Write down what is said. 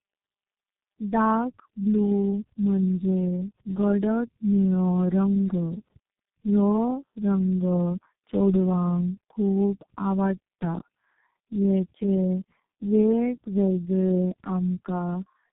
Dark blue मुञे गड़त नीळो रंग। योह रंग छोड़वांग खूब आवडता। येचे वेग वेगळे आमका